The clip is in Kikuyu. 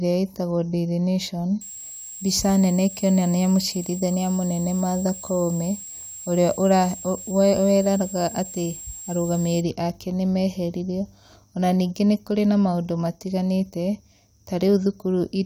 ĩrĩa ĩtagwo DAILY NATION, mbica nene ĩkĩonania mũcirithania mũnene Martha Koome, urĩa weraga atĩ arũgamĩrĩri ake nĩmeheririo. O na ningĩ nĩ kũrĩ na maũndũ matiganĩte, ta rĩu thukuru